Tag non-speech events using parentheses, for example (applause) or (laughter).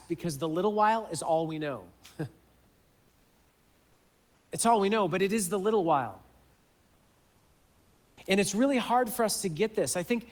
because the little while is all we know. (laughs) it's all we know, but it is the little while. And it's really hard for us to get this. I think